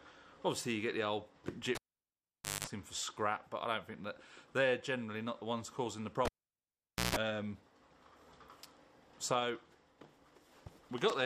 Obviously you get the old gypsies asking for scrap, but I don't think that they're generally not the ones causing the Um, so we got